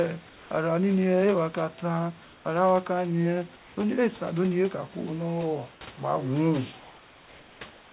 ara nini te ee wa ka tan ara wa ka nie ee san gin oriye ma kuoro ni owunowo gba wu